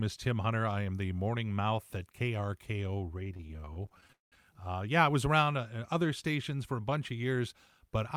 is Tim Hunter. I am the morning mouth at KRKO Radio. Uh, yeah, I was around uh, other stations for a bunch of years, but